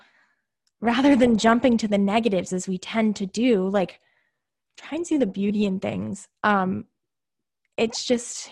rather than jumping to the negatives as we tend to do, like, try and see the beauty in things. Um, it's just,